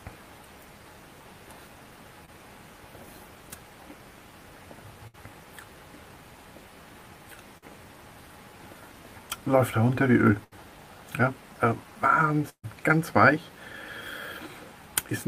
läuft da runter wie Öl. Ja, äh, Wahnsinn, ganz weich. Ist